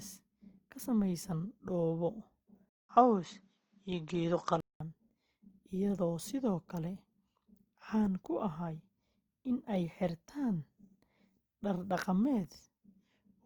ka samaysan dhoobo, caws iyo geedo qallalan, iyagoo sidoo kale caan ku ahaa in ay xirtaan dhar dhaqameed